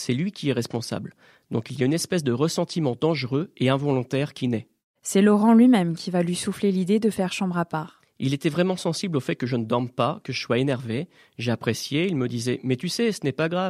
c'est lui qui est responsable. Donc il y a une espèce de ressentiment dangereux et involontaire qui naît. C'est Laurent lui-même qui va lui souffler l'idée de faire chambre à part. Il était vraiment sensible au fait que je ne dorme pas, que je sois énervé. J'ai apprécié, il me disait Mais tu sais, ce n'est pas grave,